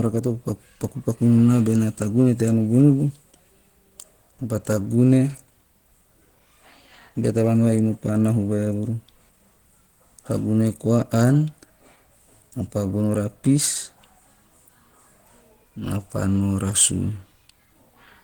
rakaha to pakupaku nom naa benaa tagune tea nubunubu, naa pa tagune, bea taavan va inu pa nahu vaevuru. Tagune koa, ann, na pa gono rapis, na pa nao rasu.